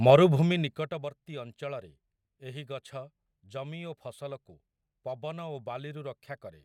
ମରୁଭୂମି ନିକଟବର୍ତ୍ତୀ ଅଞ୍ଚଳରେ, ଏହି ଗଛ, ଜମି ଓ ଫସଲକୁ, ପବନ ଓ ବାଲିରୁ ରକ୍ଷା କରେ ।